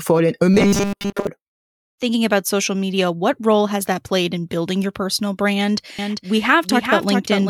and amazing people. Thinking about social media, what role has that played in building your personal brand? We have talked about LinkedIn,